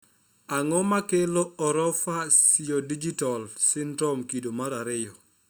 Ang'o makelo Orofaciodigital syndrome kido mar ariyo